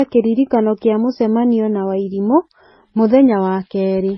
kĩririkano kĩa mũcemanio na wairimũ mũthenya wa kerĩ